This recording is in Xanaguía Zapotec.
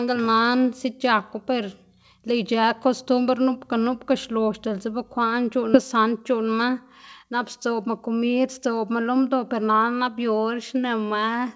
saꞌngl nana si c̲h̲aku per lëꞌ ic̲h̲ë kostumbr nupga nupga xlox diꞌltse bekwaꞌn c̲h̲uꞌnnma desand c̲h̲uꞌnnma nap sdzoꞌbma komid sdzoꞌbma lo mdo per nana nap yu or xneꞌma